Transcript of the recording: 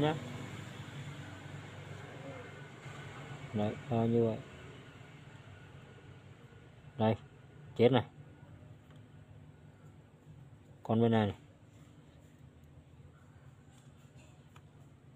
nhé đấy đo như vậy đây chết này con bên này, này.